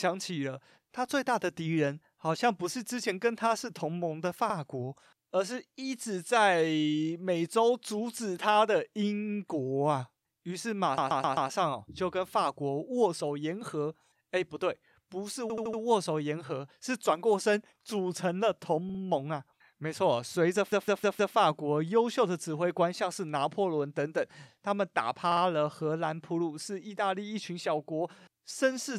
想起了他最大的敌人，好像不是之前跟他是同盟的法国，而是一直在美洲阻止他的英国啊。于是马上哦，就跟法国握手言和。哎，不对，不是握手言和，是转过身组成了同盟啊。没错，随着法国优秀的指挥官，像是拿破仑等等，他们打趴了荷兰、普鲁士、意大利一群小国，声势